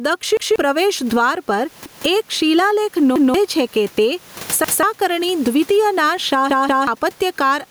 દક્ષિણ પ્રવેશદ્વાર પર એક શિલાલેખ નોંધે છે કે તે સતાકર્ણી દ્વિતીયના શાહી સ્થાપત્યકાર